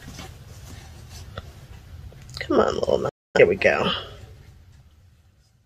Come on, little knot. There we go.